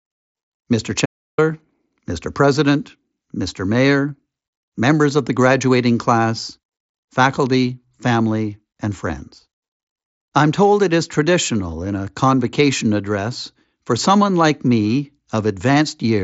Mr. Chancellor, Mr. President, Mr. Mayor, members of the graduating class, faculty, family, and friends. I'm told it is traditional in a convocation address for someone like me, of advanced